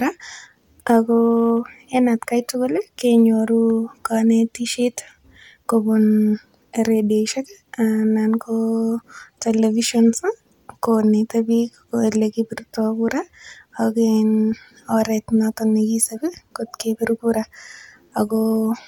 agoo en atkai tugul iih kenyoruu konetisyeet kobun redioshek anan televisions iih konete biik elegibirtoo kura ak um iiiin um oreet noton negisibi kot kebiir kura ago